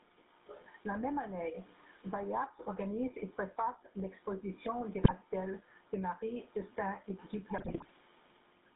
La même année, Vallas organise et préface l’exposition des pastels de Marie de saint-Exupéry.